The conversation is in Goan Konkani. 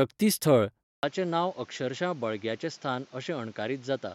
शक्तीस्थळ, जाचें नांव अक्षरशः बळग्याचें स्थान अशें अणकारीत जाता.